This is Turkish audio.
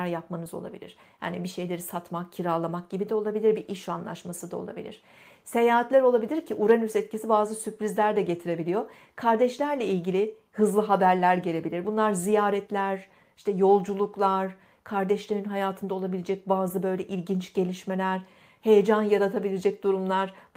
yapmanız olabilir. Yani bir şeyleri satmak, kiralamak gibi de olabilir, bir iş anlaşması da olabilir. Seyahatler olabilir ki Uranüs etkisi bazı sürprizler de getirebiliyor. Kardeşlerle ilgili hızlı haberler gelebilir. Bunlar ziyaretler, işte yolculuklar, kardeşlerin hayatında olabilecek bazı böyle ilginç gelişmeler, heyecan yaratabilecek durumlar